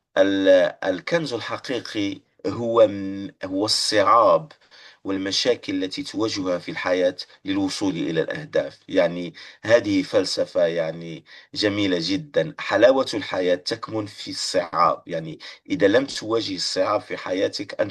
ال- الكنز الحقيقي هو م- هو الصعاب والمشاكل التي تواجهها في الحياة للوصول إلى الأهداف يعني هذه فلسفة يعني جميلة جدا حلاوة الحياة تكمن في الصعاب يعني إذا لم تواجه الصعاب في حياتك أنت